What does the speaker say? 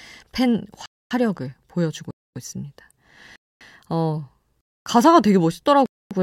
팬 화력을 보여주고 있습니다. 어, 가사가 되게 멋있더라고요.